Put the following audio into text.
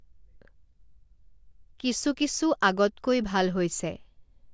কিছু কিছু আগতকৈ ভাল হৈছে